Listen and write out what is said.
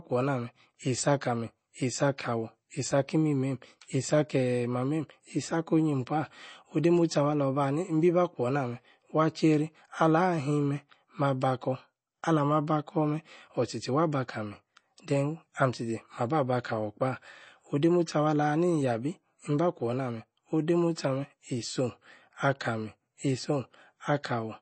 kwor-nah-meh. isi-akami. isi-akawor isi-akah-imimeim. isi-aka eeh mameim. isi-akooh-onyim-kpah. odemotsi-ameh. alor-bahani-imbī-bah kwor-na-meh. wuah-jeīri. alah-him-meh. mah-bah-kor. alamah-bakor-meh. or-tchi-tchi wab-akami, then. ahm tchi-tchi maba-bakawor-kpah odemotsi-ameh alahanin-inyabî. imbah-kwor-nah meh. odemotsi-ameh-isom-akami. ísom-akawor.